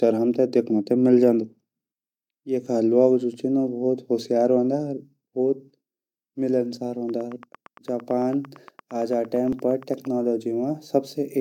हमते देखंडो ते मिल जांदू यखा ल्वॉक जु छीन उ भोत होशियार वोन्दा अर भोत मिलनसार वोन्दा जापान आजा टाइम पर टेक्नॉलजी मा सबसे